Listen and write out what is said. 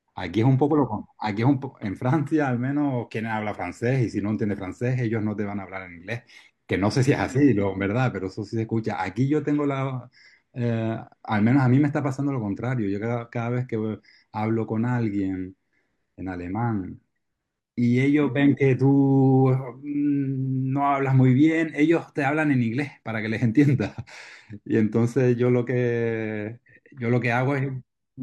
Aquí es un poco lo, con- aquí es un po- en Francia al menos quien habla francés y si no entiende francés ellos no te van a hablar en inglés, que no sé si es así, lo, en verdad, pero eso sí se escucha. Aquí yo tengo la, eh, al menos a mí me está pasando lo contrario, yo cada, cada vez que hablo con alguien en alemán y ellos ven que tú mm, no hablas muy bien, ellos te hablan en inglés para que les entiendas. Y entonces yo lo que yo lo que hago es